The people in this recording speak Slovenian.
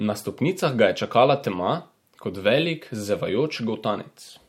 Na stopnicah ga je čakala tema kot velik, zevajoč goltanec.